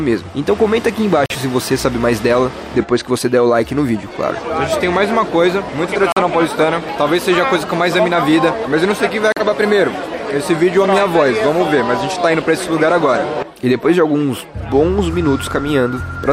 mesmo. Então comenta aqui embaixo se você sabe mais dela, depois que você der o like no vídeo, claro. A gente tem mais uma coisa, muito tradicional paulistana, talvez seja a coisa que eu mais amei na vida, mas eu não sei quem vai acabar primeiro. Esse vídeo ou é a minha voz, vamos ver, mas a gente tá indo pra esse lugar agora. E depois de alguns bons minutos caminhando, para